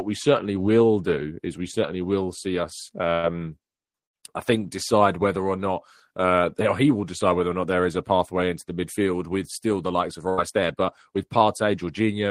we certainly will do is we certainly will see us, um, I think, decide whether or not uh, he will decide whether or not there is a pathway into the midfield with still the likes of Rice there, but with Partey, Jorginho,